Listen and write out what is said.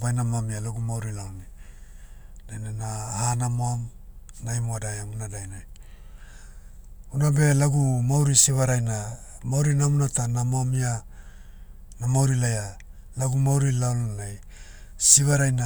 baina mamia lagu mauri lalnai. Dainai na, hanamoam, na imodaiam una dainai. Unabe lagu mauri sivaraina, mauri namona ta namamia, na mauri laia, lagu mauri lalonai, sivaraina,